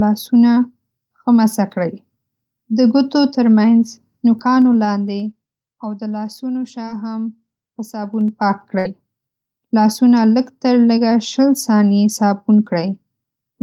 لاسونه ښه مسح کړئ. د ګوتو ترمنځ، نوکانو لاندې او د لاسونو شا هم په صابون پاک کړئ. لاسونه لږ تر لږه شل ثانیې صابون کړئ.